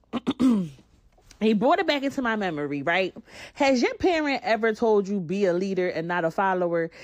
He brought it back into my memory, right? Has your parent ever told you be a leader and not a follower?